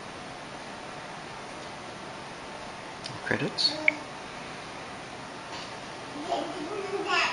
credits